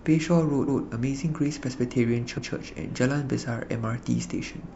Bayshore Road Amazing Grace Presbyterian Church and Jalan Besar M R T Station